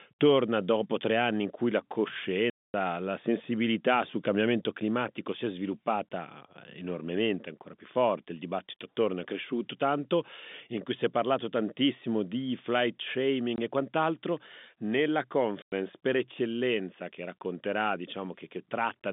torna dopo tre anni in cui la coscienza, la sensibilità sul cambiamento climatico si è sviluppata enormemente, ancora più forte, il dibattito attorno è cresciuto tanto, in cui si è parlato tantissimo di flight shaming e quant'altro, nella conference per eccellenza che racconterà, diciamo, che, che tratta